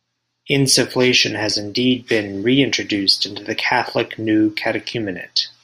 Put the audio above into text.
Insufflation has indeed been re-introduced into the Catholic new catechumenate.